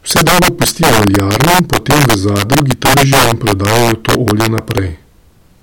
Vse drugo pusti v oljarni in potem v zadrugi tržijo in prodajajo to olje naprej.